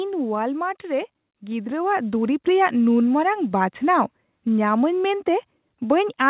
ᱤᱧ ᱳᱣᱟᱞᱢᱟᱨᱴ ᱨᱮ ᱜᱤᱫᱽᱨᱟᱹᱣᱟᱜ ᱫᱩᱨᱤᱵ ᱨᱮᱭᱟᱜ ᱱᱩᱱ ᱢᱟᱨᱟᱝ ᱵᱟᱪᱷᱱᱟᱣ ᱧᱟᱢᱟᱹᱧ ᱢᱮᱱᱛᱮ ᱵᱟᱹᱧ